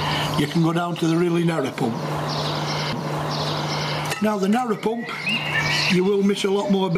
you can go down to the really narrow pump. Now the narrow pump, you will miss a lot more